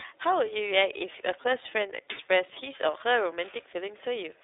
how would you react if a close friend express his or her romantic feelings for you